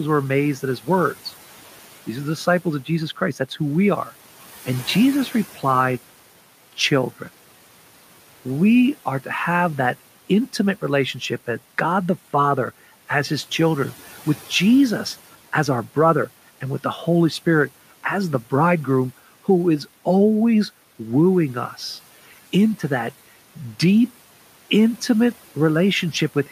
were amazed at his words. These are the disciples of Jesus Christ. That's who we are. And Jesus replied, Children, we are to have that intimate relationship with God the Father as his children, with Jesus as our brother, and with the Holy Spirit as the bridegroom who is always wooing us into that deep, intimate relationship with